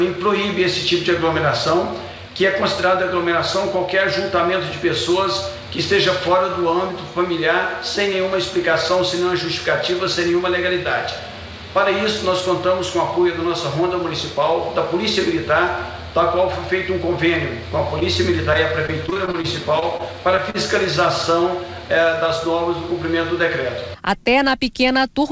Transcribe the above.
proíbe esse tipo de aglomeração que é considerado aglomeração qualquer ajuntamento de pessoas que esteja fora do âmbito familiar, sem nenhuma explicação, sem nenhuma justificativa, sem nenhuma legalidade. Para isso, nós contamos com o apoio da nossa Ronda Municipal, da Polícia Militar, da qual foi feito um convênio com a Polícia Militar e a Prefeitura Municipal para fiscalização eh, das normas do cumprimento do decreto. Até na pequena